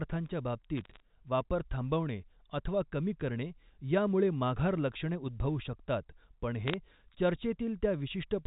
पदार्थांच्या बाबतीत, वापर थांबवणे अथवा कमी करणे यामुळे माघार लक्षणे उद्भवू शकतात, पण हे चर्चेतील त्या विशिष्ट